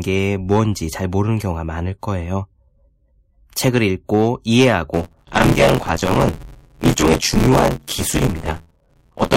게 뭔지 잘 모르는 경우가 많을 거예요. 책을 읽고 이해하고 암기하는 과정은 일종의 중요한 기술입니다. 어떤